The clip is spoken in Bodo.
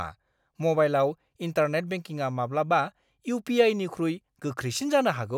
म'बाइलाव इन्टारनेट बेंकिंआ माब्लाबा इउ.पि.आइ.निख्रुइ गोख्रैसिन जानो हागौ!